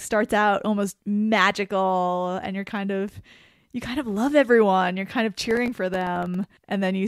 starts out almost magical and you're kind of you kind of love everyone. You're kind of cheering for them and then you